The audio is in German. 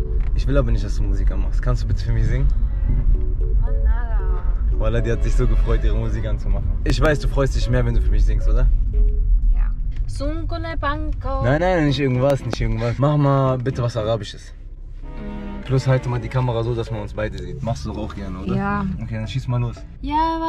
Ich will aber nicht, dass du Musik anmachst. Kannst du bitte für mich singen? Manada. Walla, die hat sich so gefreut, ihre Musik anzumachen. Ich weiß, du freust dich mehr, wenn du für mich singst, oder? Ja. Nein, nein, nicht irgendwas, nicht irgendwas. Mach mal bitte was Arabisches. Mm. Plus halte mal die Kamera so, dass man uns beide sieht. Machst du doch auch gerne, oder? Ja. Okay, dann schieß mal los. Ja,